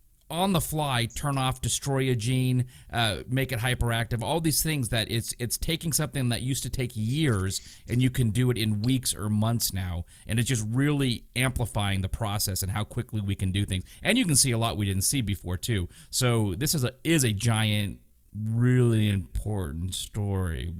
on the fly turn off destroy a gene uh, make it hyperactive all these things that it's it's taking something that used to take years and you can do it in weeks or months now and it's just really amplifying the process and how quickly we can do things and you can see a lot we didn't see before too so this is a is a giant really important story